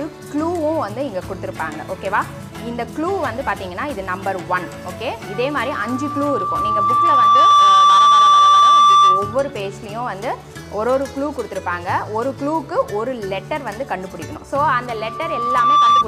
க்ளூவும் வந்து இங்கே கொடுத்துருப்பாங்க ஓகேவா இந்த க்ளூ வந்து பார்த்தீங்கன்னா இது நம்பர் ஒன் ஓகே இதே மாதிரி அஞ்சு க்ளூ இருக்கும் நீங்கள் புக்கில் வந்து வர வர வர வர உங்களுக்கு ஒவ்வொரு பேஜ்லேயும் வந்து ஒரு ஒரு க்ளூ கொடுத்துருப்பாங்க ஒரு க்ளூக்கு ஒரு லெட்டர் வந்து கண்டுபிடிக்கணும் ஸோ அந்த லெட்டர் எல்லாமே கண்டுபிடிச்சி